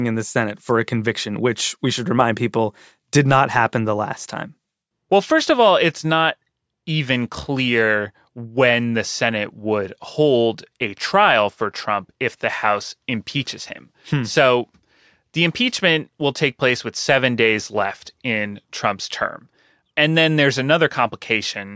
in the Senate for a conviction, which we should remind people did not happen the last time? Well, first of all, it's not even clear when the Senate would hold a trial for Trump if the House impeaches him. Hmm. So, the impeachment will take place with seven days left in Trump's term. And then there's another complication,